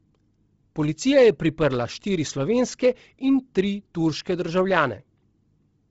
Policija je priprla štiri slovenske in tri turške državljane.